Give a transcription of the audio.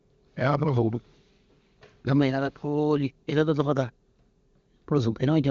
amma ina ara kôoli ina ara nufadar bur zundu ini ajab